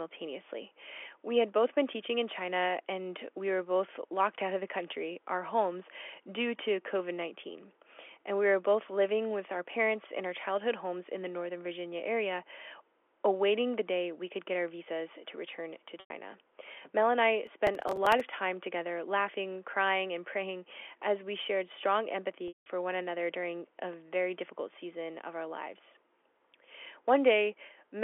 simultaneously. We had both been teaching in China and we were both locked out of the country, our homes, due to COVID 19. And we were both living with our parents in our childhood homes in the Northern Virginia area awaiting the day we could get our visas to return to China. Mel and I spent a lot of time together laughing, crying, and praying as we shared strong empathy for one another during a very difficult season of our lives. One day,